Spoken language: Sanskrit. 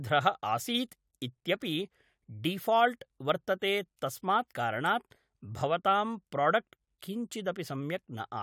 रन्ध्रः आसीत् इत्यपि डिफ़ाल्ट् वर्तते तस्मात् कारणात् भवताम् प्रोडक्ट् किञ्चिदपि सम्यक् न